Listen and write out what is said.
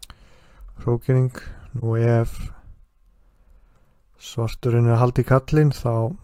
Hrókering, nú ef svarturinn er haldið í kallin þá